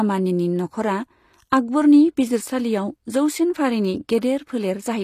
जामानीनि नखरा आकबरनि बिजिरसालियाव जौसिन फारिनि गेदेर फोलेर